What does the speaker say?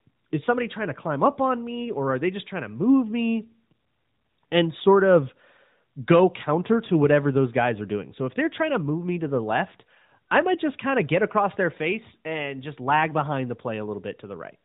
Is somebody trying to climb up on me or are they just trying to move me? And sort of go counter to whatever those guys are doing. So if they're trying to move me to the left, I might just kind of get across their face and just lag behind the play a little bit to the right.